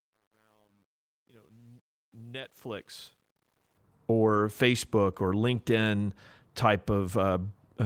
around you know n- Netflix or Facebook or LinkedIn type of uh,